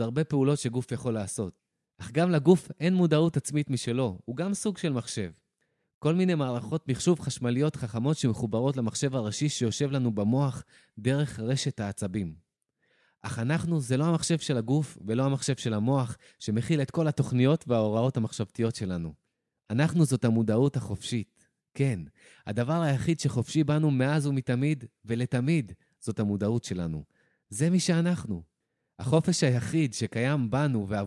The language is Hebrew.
הרבה פעולות שגוף יכול לעשות. אך גם לגוף אין מודעות עצמית משלו, הוא גם סוג של מחשב. כל מיני מערכות מחשוב חשמליות חכמות שמחוברות למחשב הראשי שיושב לנו במוח דרך רשת העצבים. אך אנחנו זה לא המחשב של הגוף ולא המחשב של המוח, שמכיל את כל התוכניות וההוראות המחשבתיות שלנו. אנחנו זאת המודעות החופשית. כן, הדבר היחיד שחופשי בנו מאז ומתמיד ולתמיד, זאת המודעות שלנו. זה מי שאנחנו. החופש היחיד שקיים בנו